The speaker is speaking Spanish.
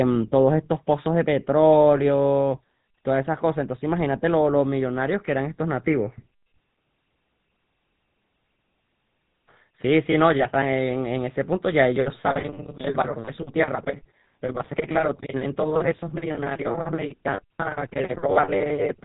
mm, todos estos pozos de petróleo, todas esas cosas. Entonces imagínate lo- los millonarios que eran estos nativos. Sí, sí, no, ya están en, en ese punto, ya ellos saben el valor de su tierra, pues. Lo que pasa es que, claro, tienen todos esos millonarios americanos a querer robarle